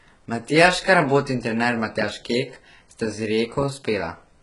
Matija Škarabot in trener Matjaž Kek sta z Rijeko uspela.